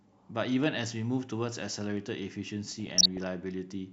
but even as we move towards accelerated efficiency and reliability